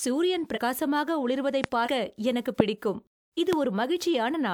சூரியன் பிரகாசமாக ஒளிர்வதைப் பார்க்க எனக்குப் பிடிக்கும். இது ஒரு மகிழ்ச்சியான